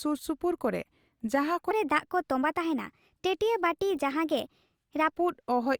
ᱥᱩᱨ ᱥᱩᱯᱩᱨ ᱠᱚᱨᱮ ᱡᱟᱦᱟᱸ ᱠᱚᱨᱮ ᱫᱟᱜ ᱠᱚ ᱛᱚᱸᱢᱵᱟ ᱛᱟᱦᱮᱱᱟ ᱴᱟᱹᱴᱭᱟᱹ ᱵᱟᱴᱤ ᱡᱟᱦᱟᱸᱜᱮ ᱨᱟᱯᱩᱜ ᱚᱦᱚᱡ